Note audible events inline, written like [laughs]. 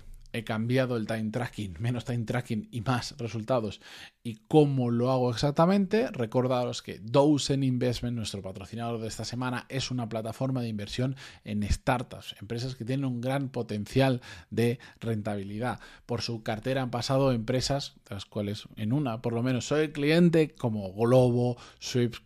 he cambiado el time tracking, [laughs] menos time tracking y más resultados. ¿Y cómo lo hago exactamente? Recordaros que Dozen Investment, nuestro patrocinador de esta semana, es una plataforma de inversión en startups, empresas que tienen un gran potencial de rentabilidad. Por su cartera han pasado empresas, de las cuales en una por lo menos soy cliente, como Globo, Swift,